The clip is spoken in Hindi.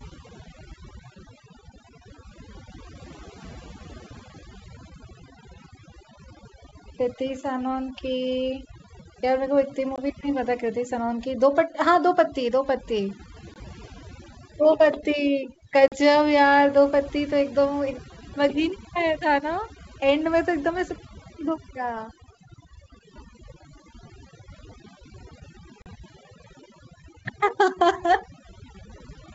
कृति सनोन की यार मेरे को इतनी मूवी नहीं पता कृति सनोन की दो पट हाँ दो पत्ती दो पत्ती दो पत्ती गजब यार दो पत्ती तो एकदम एकदम समझ ही नहीं आया था ना एंड में तो एकदम ऐसे डूब गया